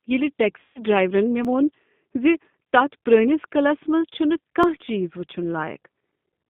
ییٚلہ ٹٮ۪کسی ڈرایورن مےٚ ووٚن ز تتھ پرٛٲنس قعلس منٛز چھُنہٕ كانٛہہ چیز وٕچُھن لایق،